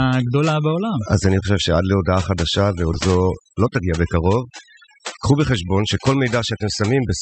גדולה בעולם. אז אני חושב שעד להודעה הודעה חדשה, והודעה כזו לא תגיע בקרוב. קחו בחשבון שכל מידע שאתם שמים